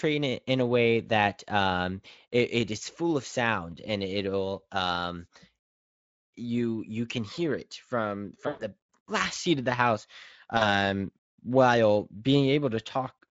train it in a way that um, it, it is full of sound and it'll um, you you can hear it from from the last seat of the house um, while being able to talk